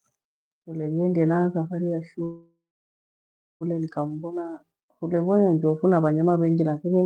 vueghendie hena thafari ya shulel nikamwona, vulevonie njofu va vyanyama vengi lakini